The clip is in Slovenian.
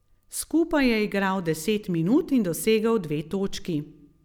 Skupaj je igral deset minut in dosegel dve točki.